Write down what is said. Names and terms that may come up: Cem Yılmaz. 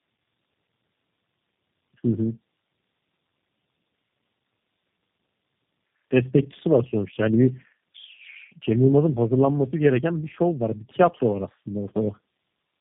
Hı hı. Destekçisi var sonuçta. Yani bir ş- Cem Yılmaz'ın hazırlanması gereken bir şov var. Bir tiyatro var aslında ortada.